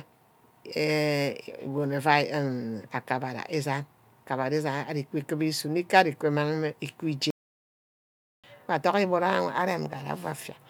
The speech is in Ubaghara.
igbone effia mmm akibara esan. akibaraesani. ari eke usunor kuber ari uku umang mme íje. auu aua adug igburu awor aje affîa.